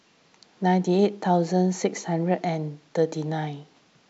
ninety eight thousand six hundred and thirty nine